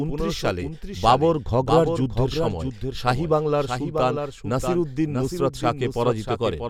পনেরোশো উনত্রিশ সালে, বাবর ঘঘরার যুদ্ধ সময় শাহী বাংলার সুলতান নাসিরউদ্দিন নুসরত শাহকে